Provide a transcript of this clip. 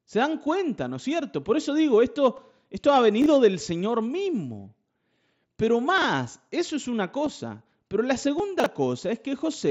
Se dan cuenta, ¿no es cierto? Por eso digo, esto, esto ha venido del Señor mismo. Pero más, eso es una cosa. Pero la segunda cosa es que José